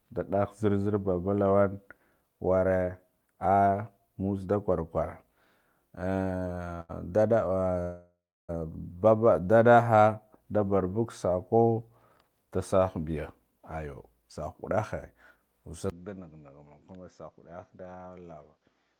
da daha daha zer zer baba lawan worre ah musa da kwar kwar dada babbo dadaha nda barbuga sakko nda saha biya aga sakko waddahe usak da nagha nagha mana sak wadahe nda lava nga sakko